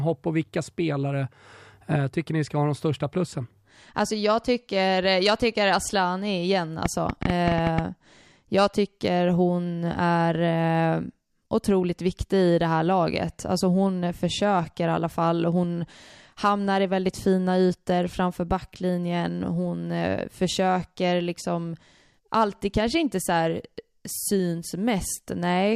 och vilka spelare tycker ni ska ha de största plussen? Alltså jag tycker, jag tycker Aslani igen alltså. Eh, jag tycker hon är eh, otroligt viktig i det här laget. Alltså hon försöker i alla fall. Hon hamnar i väldigt fina ytor framför backlinjen. Hon eh, försöker liksom alltid kanske inte så här syns mest. Nej,